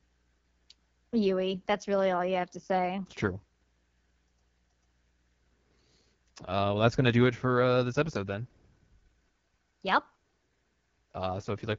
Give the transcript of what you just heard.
Yui. That's really all you have to say. It's true. Uh, well, that's going to do it for uh, this episode then. Yep. Uh, so if you'd like